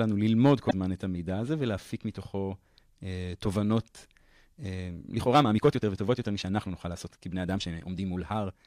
שלנו ללמוד כל הזמן את המידע הזה ולהפיק מתוכו אה, תובנות אה, לכאורה מעמיקות יותר וטובות יותר משאנחנו נוכל לעשות כבני אדם שעומדים מול הר